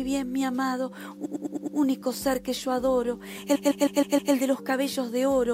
bien, mi amado, único ser que yo adoro, el de los cabellos de oro